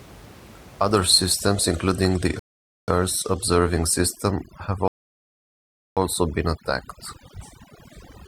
Other systems including the Earth Observing System have also been attacked.